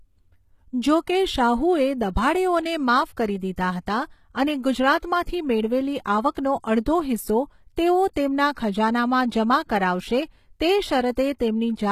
જોકે, શાહુએ દભાડેઓને માફ કરી દીધા હતા અને ગુજરાતમાંથી મેળવેલી આવકનો અડધો હિસ્સો તેઓ તેમના ખજાનામાં જમા કરાવશે તે શરતે તેમની